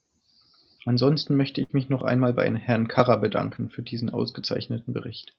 Ansonsten möchte ich mich noch einmal bei Herrn Carrabedanken für diesen ausgezeichneten Bericht.